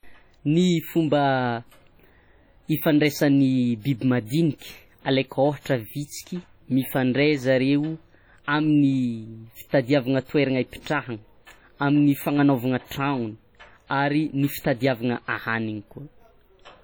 Ny fomba ifandraisan'ny biby madiniky: alaiky ohatra vitsiky, mifandray zareo amin'ny fitadiavagna toairagna ipitrahagana, amin'ny fagnanaovagna tragnony ary ny fitadiavagna ahanigny koa.